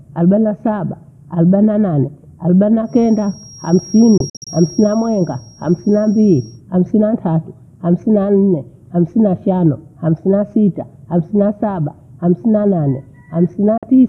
arobaini na saba, arobaini na nane, arobaini na kenda, hamsini. Hamsini na mwenga, hamsini na mbili, hamsini na ntatu, hamsini na nne, hamsini na shano, hamsini na sita, hamsini na saba, hamsini na nane, hamsini na tisa.